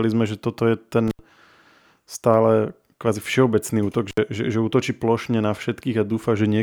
sme, že toto je ten stále kvázi všeobecný útok, že, že, že útočí plošne na všetkých a dúfa, že